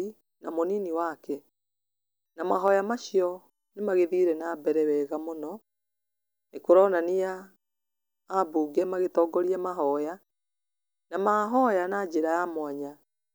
na mũnini wake, na mahoya macio nĩ magĩthire na mbere wega mũno, nĩ kũronania ambunge magĩgĩtongoria mahoya, na mahoya na njĩra ya mwanya,